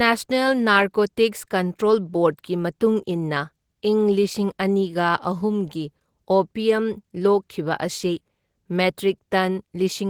international narcotics control ꯕꯣꯔꯗꯀꯤ ꯃꯇꯨꯡ ꯏꯟꯅ ꯢꯪ ꯂꯤꯁꯤꯡ ꯑꯅꯤꯒ ꯑꯍꯨꯝꯒꯤ ꯑꯣꯄ꯭ꯌꯝ ꯂꯣꯛꯈꯤꯕ ꯑꯁꯤ ꯃꯦꯇ꯭ꯔꯤꯛ ꯇꯟ ꯂꯤꯁꯤꯡ